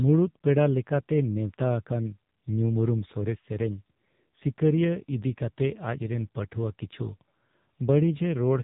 ᱢᱩᱲᱩᱫ ᱯᱮᱲᱟ ᱞᱮᱠᱟᱛᱮ ᱱᱮᱣᱛᱟ ᱟᱠᱟᱱ ᱧᱩᱢᱩᱨᱩᱢ ᱥᱚᱨᱮᱥ ᱥᱮᱹᱨᱮᱹᱧ ᱥᱤᱠᱟᱹᱨᱤᱭᱟᱹ ᱤᱫᱤ ᱠᱟᱛᱮ ᱟᱡᱨᱮᱱ ᱯᱟᱹᱴᱷᱩᱣᱟᱹ ᱠᱤᱪᱷᱩ ᱵᱟᱹᱲᱤᱡᱮ ᱨᱚᱲ